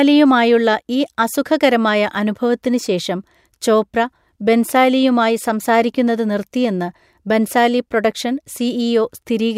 ബൻസാലിയുമായുള്ള ഈ അസുഖകരമായ അനുഭവത്തിന് ശേഷം ചോപ്ര, ബൻസാലിയുമായി സംസാരിക്കുന്നത് നിർത്തിയെന്ന് ബൻസാലി പ്രൊഡക്ഷൻ സിഇഒ സ്ഥിരീകരിച്ചു.